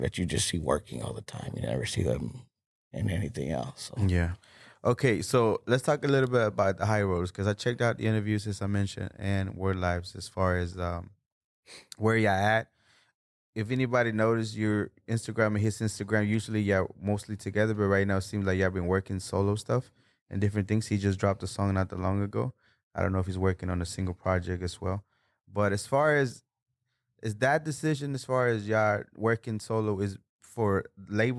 that you just see working all the time, you never see them in anything else. So. Yeah. Okay, so let's talk a little bit about the high roads because I checked out the interviews as I mentioned and word lives as far as um, where you're at. If anybody noticed your Instagram and his Instagram, usually you're mostly together, but right now it seems like y'all been working solo stuff and different things. He just dropped a song not that long ago. I don't know if he's working on a single project as well. But as far as is that decision, as far as y'all working solo, is for label